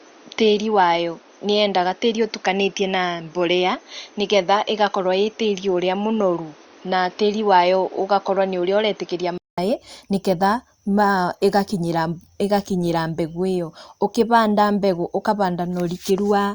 tĩri wayo nĩyedendaga tĩri ũtukanĩtie na mbolea nĩgetha ĩgakorwo ĩ tĩri ũrĩa mũnoru na tĩrĩ wayo ũgakorwo nĩ ũrĩa ũretĩkĩria maĩ nĩ getha aah ĩgakinyĩra ĩgakinyĩra mbegũ ĩyo, ũkĩhanda mbegũ ũkahanda na ũrikĩru wa